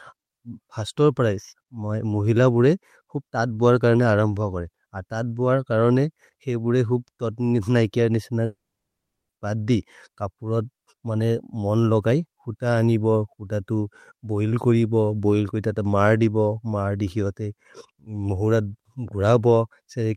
फस्तोर् प्रैस्, मुहिल बुरे, खुब् तत् बुअर् कर्ने अरम्भ करे, अ तत् बुअर् कर्ने। खे बुरे खुब् तत्नि नैक्य निसेन बद्दि, कपुरत् मने मन् लगै, खुत अनिब, खुत तु बोहिल् करिब। भोहिल् कोइत थ मर् दिब, मर् दि हिओते, महुर गुर ब, सेरेकित्